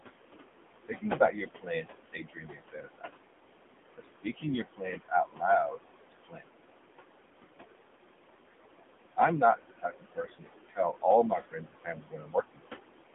Thinking about your plans is daydreaming and fantasizing, but speaking your plans out loud is planning. I'm not the type of person to tell all my friends and family what I'm working on.